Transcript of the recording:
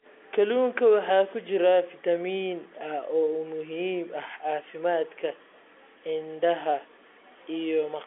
Kalluunka waxaa ku jira fitamiin A oo muhiim u ah caafimaadka indhaha iyo